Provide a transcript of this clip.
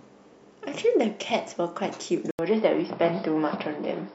actually the cats were quite cute though just that we spend too much on them